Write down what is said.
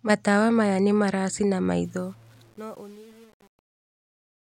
matawa maya nĩmara cina maitho, no ũnyihie ũtheri ndagũthaitha